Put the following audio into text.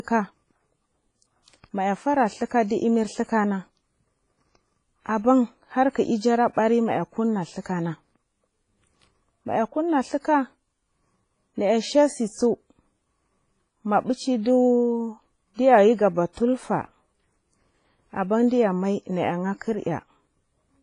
thika maya fara duke di imi tuttudna dhaka na aban hark ijurabari maya kumna vikana maya kuna dhuka nayasha sisu mabichichiyayu maga tufa abadiya mai miya iskir